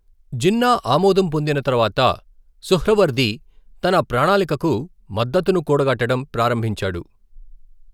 జిన్నా ఆమోదం పొందిన తర్వాత, సుహ్రావర్ది తన ప్రణాళికకు మద్దతును కూడగట్టడం ప్రారంభించాడు.